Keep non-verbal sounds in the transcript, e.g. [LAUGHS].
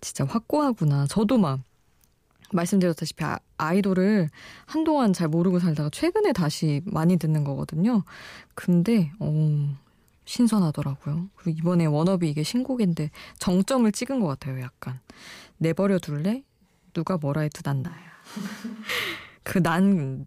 진짜 확고하구나. 저도 막 말씀드렸다시피 아, 이돌을 한동안 잘 모르고 살다가 최근에 다시 많이 듣는 거거든요. 근데 어, 신선하더라고요. 그리고 이번에 워너비 이게 신곡인데 정점을 찍은 것 같아요. 약간 내버려 둘래? 누가 뭐라 해도 난 나야. [LAUGHS] 그난